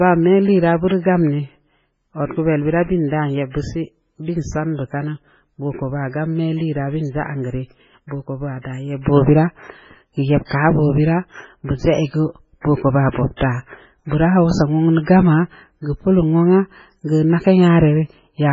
ba'a molii ra buru gam nii ɔee tu bə bii ra bəən doa yeb de sii bəən samde kannu buku ba me lera bəən ndza an gue re buko baa da yob bə bəra yab ka a bo bəra buuka a gue boko ba buupta bura'a hausa wuwun gamma nga pulo wu nga gue nakan yarə rə ya